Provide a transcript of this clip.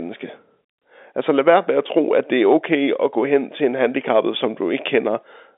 menneske. Altså lad være med at tro, at det er okay at gå hen til en handicappet, som du ikke kender,